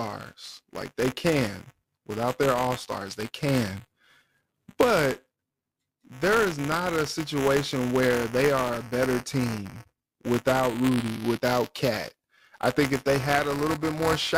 stars. Like they can without their all stars, they can. But there is not a situation where they are a better team without Rudy, without KAT. I think if they had a little bit more shot